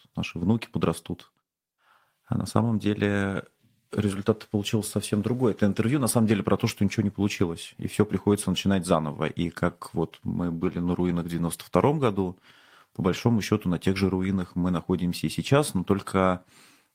наши внуки подрастут. А на самом деле результат получился совсем другой. Это интервью на самом деле про то, что ничего не получилось, и все приходится начинать заново. И как вот мы были на руинах в 92 году, по большому счету на тех же руинах мы находимся и сейчас, но только,